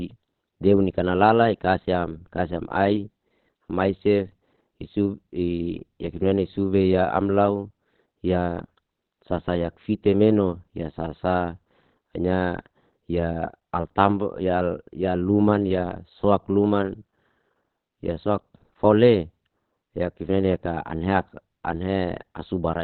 dei i kanalalai kase am kase am ai humai sef isuf i yakif nai i sube ya am lau ya sasayak fitemeno ya sasa nya ya altamba ya yal luman ya soak luman ya soak fo le yakif nenei yaka anheak anhek asubara